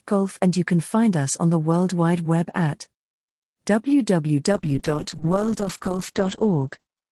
Golf and you can find us on the World Wide Web at www.worldofgolf.org